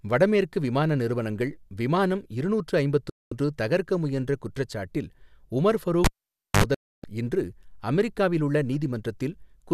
வடமேற்கு விமான நிறுவனங்கள் விமானம் இருநூற்று ஐம்பத்து மூன்று தகர்க்க முயன்ற குற்றச்சாட்டில் உமர் ஃபரூக் அப்துல்முதல்லப் இன்று அமெரிக்காவில் உள்ள நீதிமன்றத்தில்